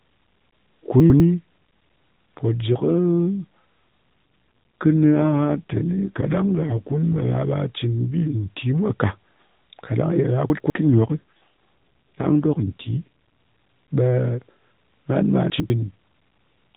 Kunɨ po ji kɨnɨ aha, teni kaɗang gha kunɨ, ɓe gha ɓa cɨn bi don nti mwa ka ka ɗang ye gha kut kɨ nyokɨ. Ɗang dok nti, ɓe ngan ɓa cɨn